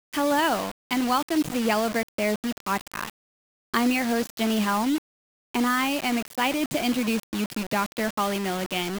Hello, and welcome to the Yellow Brick Therapy Podcast. I'm your host, Jenny Helms, and I am excited to introduce you to Dr. Holly Milligan,